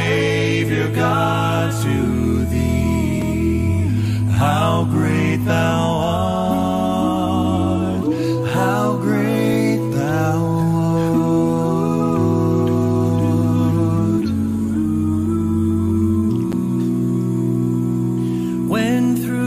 Savior God to